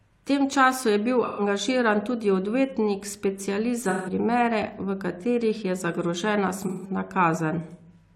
V tem času je bil angažiran tudi odvetnik, specialist primere, v katerih je zagrožena smrtna kazen.